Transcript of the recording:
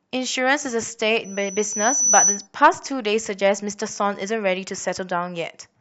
insurance is a staid business but the past two days suggest Mister Son isn't ready to settle down yet